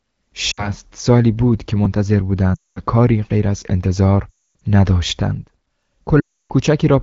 شست سالی بود که منتظر بودند کاری غیر از انتظار نداشتند. کلبه کوچکی را